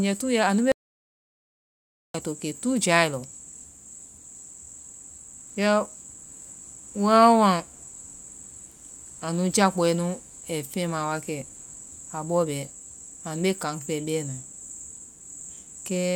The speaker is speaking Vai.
kɔnjɛ tuuyɛ, anu bee ai to ke tuu jaae lɔ, yɔ, weŋweŋ anu jakpɔɛ nu ai feŋɛ ma wa kɛ, a bɔɔ bɛ anu bee kan fɛɛ bɛɛna. kɛ